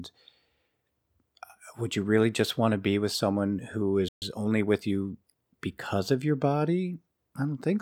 would you really just want to be with someone who is only with you because of your body? I don't think